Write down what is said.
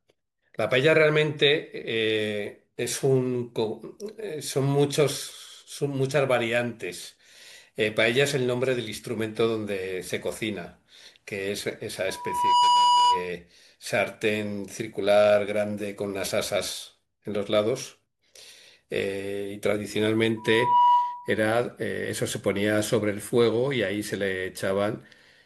la paella realmente eh, es un, co- eh, son muchos, son muchas variantes. Eh, paella es el nombre del instrumento donde se cocina, que es esa especie como de sartén circular grande con unas asas en los lados. Eh, y tradicionalmente era, eh, eso se ponía sobre el fuego y ahí se le echaban.